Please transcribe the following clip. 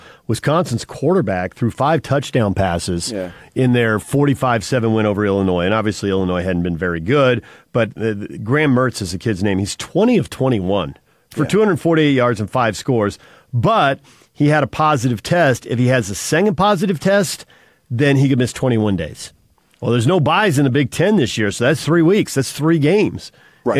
Wisconsin's quarterback threw five touchdown passes yeah. in their 45 7 win over Illinois. And obviously, Illinois hadn't been very good, but uh, Graham Mertz is the kid's name. He's 20 of 21 for yeah. 248 yards and five scores, but he had a positive test. If he has a second positive test, then he could miss 21 days. Well, there's no byes in the Big Ten this year, so that's three weeks. That's three games right.